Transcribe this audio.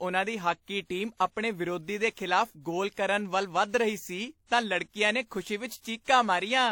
ਉਨ੍ਹਾਂ ਦੀ hockey team ਆਪਣੇ ਵਿਰੋਧੀ ਦੇ ਖ਼ਿਲਾਫ਼ ਗੋਲ ਕਰਨ ਵੱਲ ਵੱਧ ਰਹੀ ਸੀ ਤਾਂ ਲੜਕੀਆਂ ਨੇ ਖੁਸ਼ੀ ਵਿੱਚ ਚੀਕਾਂ ਮਾਰੀਆਂ।